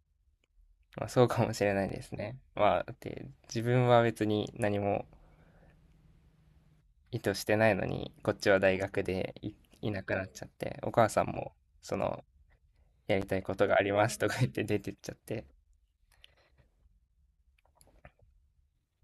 まあそうかもしれないですね。まあ、だって自分は別に何も意図してないのに、こっちは大学でい、いなくなっちゃって、お母さんも、その、やりたいことがありますとか言って出てっちゃって、